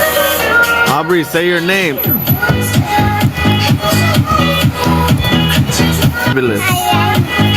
Aubree, say your name.